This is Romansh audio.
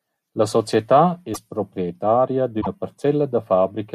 La società proprietaria d’üna parcella da fabrica